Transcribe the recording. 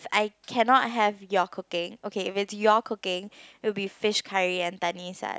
I cannot have your cooking okay if it's your cooking it will be fish curry and